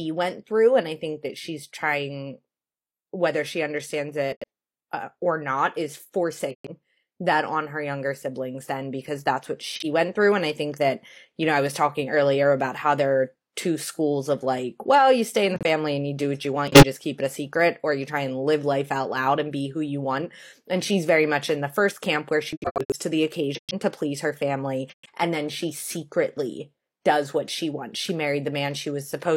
went through. And I think that she's trying, whether she understands it uh, or not, is forcing that on her younger siblings then because that's what she went through and i think that you know i was talking earlier about how they're two schools of like, well, you stay in the family and you do what you want, you just keep it a secret, or you try and live life out loud and be who you want. And she's very much in the first camp where she rose to the occasion to please her family, and then she secretly does what she wants. She married the man she was supposed